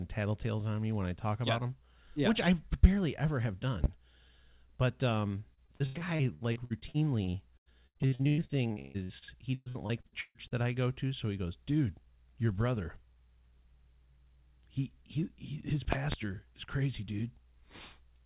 and tattletales on me when I talk about yeah. him? Yeah. Which I barely ever have done. But um, this guy like routinely his new thing is he doesn't like the church that I go to, so he goes, "Dude, your brother. He he, he his pastor is crazy, dude."